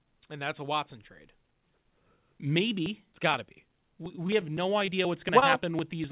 And that's a Watson trade. Maybe. It's got to be. We, have no idea what's going to well, happen with these